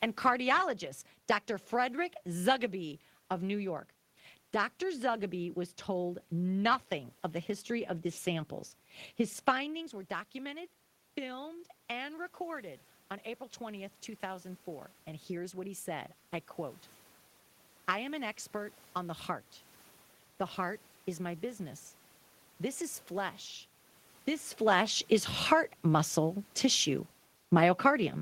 and cardiologist, Dr. Frederick Zugibe, of New York. Dr. Zugibe was told nothing of the history of the samples. His findings were documented, filmed, and recorded on April 20th, 2004. And here's what he said I quote, I am an expert on the heart. The heart is my business. This is flesh. This flesh is heart muscle tissue, myocardium,